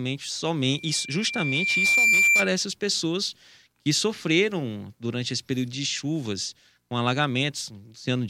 somente, e, justamente e somente para essas pessoas que sofreram durante esse período de chuvas, com alagamentos. O Luciano